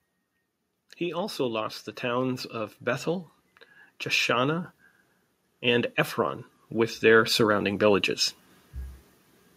He also lost the towns of Bethel, Jeshanah, and Ephron, with their surrounding villages.